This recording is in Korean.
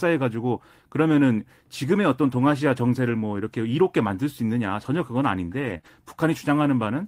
가지고 그러면은 지금의 어떤 동아시아 정세를 뭐 이렇게 이롭게 만들 수 있느냐 전혀 그건 아닌데 북한이 주장하는 바는